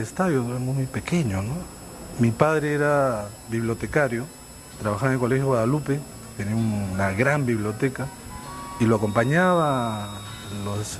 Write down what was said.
estadio, éramos muy pequeños, Mi padre era bibliotecario, trabajaba en el Colegio Guadalupe, tenía una gran biblioteca, y lo acompañaba los